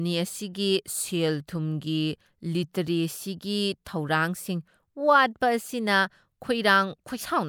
ꯑꯁꯤꯒꯤ ꯁꯦꯜ ꯊꯨꯝꯒꯤ ꯂꯤꯇꯔꯦꯁꯤꯒꯤ ꯊꯧꯔꯥꯡꯁꯤꯡ ꯋꯥꯠꯄ ꯑꯁꯤꯅ ꯈꯣꯏꯔꯥꯡ ꯈꯣꯏꯁꯥꯎꯅꯍꯜꯂꯤ꯫